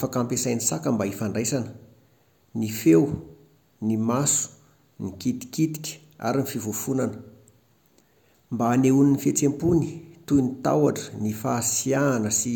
afaka ampiasain'ny saka mba hifandraisana: ny feo, ny maso, ny kitikitika ary ny fifofonana. Mba hanehoany ny fihetsehampony, toy ny tahotra, ny fahasiahana sy